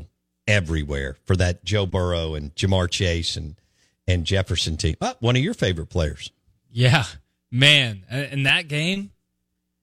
everywhere for that Joe Burrow and Ja'Marr Chase and and Jefferson team. Oh, one of your favorite players. Yeah, man. And that game